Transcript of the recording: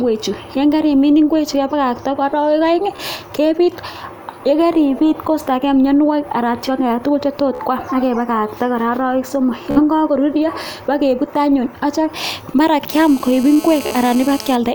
ingwechu, yon kerimiin ingwechu kepakakta arawek aeng kepit, ye keripit koistokee mianwokik anan tingik alak tugul chetot kwaam ake pakakta arawek somok, yon kakoruryo pakepuut anyuun, achom mara kiaam koek ingwek anan ipkialda